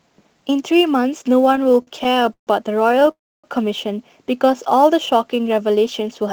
in three months no one will care about the royal commission because all the shocking revelations will